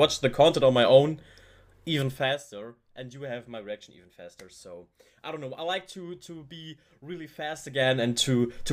watch the content on my own even faster and you have my reaction even faster so I don't know I like to to be really fast again and to to